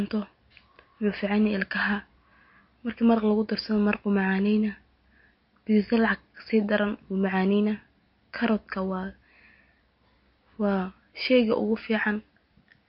yahay, maraqa ayaa lagu darsadaa, waa sheeyga ugu fican